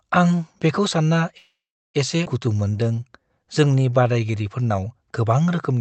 आं बेखौ सानना एसे उसु-खुथु मोनदों जोंनि बादायगिरिफोरनाव गोबां रोखोमनि